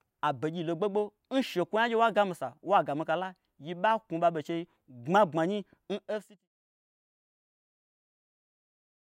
abegyilo gbogbo nshekwoyia gye wagamisa wagami kala yiɓa knwuɓaɓenchei gbmagbmanyi n fct ga nijiriya vnya nna